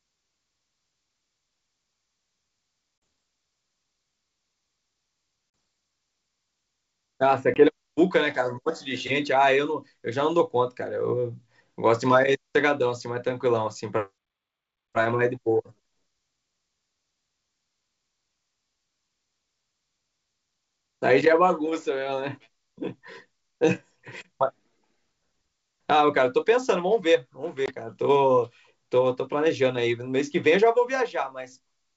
Nossa, aquele é um buca, né, cara? Um monte de gente. Ah, eu não, eu já não dou conta, cara. Eu gosto de mais sossegadão, assim, mais tranquilão, assim, pra praia mais de boa. Aí já é bagunça mesmo, né? Ah, cara, eu tô pensando, vamos ver, vamos ver, cara. Tô, tô, tô planejando aí. No mês que vem eu já vou viajar, mas